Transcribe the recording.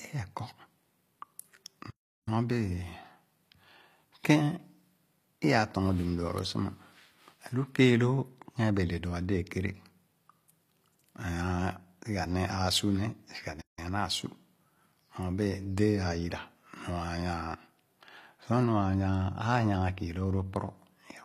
lõ a'kɔ nyorbe͂e͂, ke͂ iya tɔ̃ɔ̃n dum dõ alo sor'ma, ãã lu ke͂e͂ lòò ke͂n a'be͂e͂ le dõ a'de͂e͂ ke͂rè. Ẽ ahn sigha ne͂e͂ ãã su nee, sigha ne͂e͂ naa su nyorbee dee ayira, nu aa nyaan. Sor nu ãã nyããn, ãã nyãã kii lõõ lõ pɔrɔ, kẽrẽwõ,